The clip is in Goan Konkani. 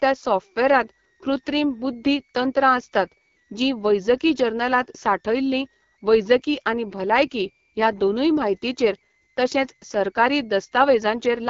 त्या सॉफ्टवेअरांत कृत्रीम बुध्दी तंत्रां आसतात जीं वैजकी जर्नलांत सांठयल्ली वैजकी आनी भलायकी ह्या दोनूय म्हायतीचेर, तशेंच सरकारी दस्तावेजांचेर